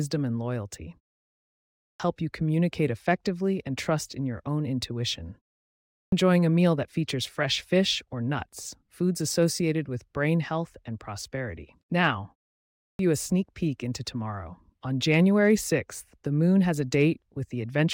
wisdom and loyalty. help you communicate effectively and trust in your own intuition. enjoying a meal that features fresh fish or nuts, foods associated with brain health and prosperity. Now, you a sneak peek into tomorrow. On January 6th, the moon has a date with the adventurous